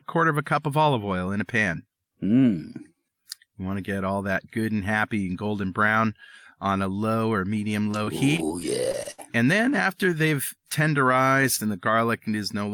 quarter of a cup of olive oil in a pan. Mm. You want to get all that good and happy and golden brown on a low or medium low heat. Oh, yeah. And then after they've tenderized and the garlic is no